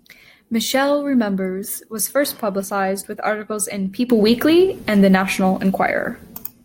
"Michelle Remembers" was first publicized with articles in "People Weekly" and the "National Enquirer".